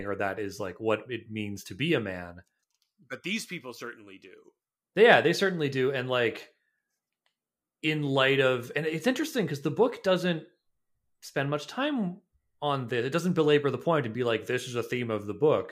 or that is like what it means to be a man. But these people certainly do yeah, they certainly do. And like in light of, and it's interesting because the book doesn't spend much time on this. It doesn't belabor the point and be like, this is a theme of the book,